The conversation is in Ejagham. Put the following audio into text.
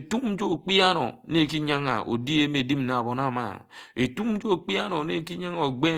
etum nji okpi-a-ánor na eki yaná edi edim na abón ába etum nji okpi anor na eki yanā okpe